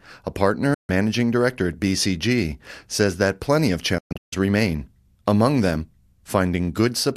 a partner managing director at BCG, says that plenty of challenges remain, among them, finding good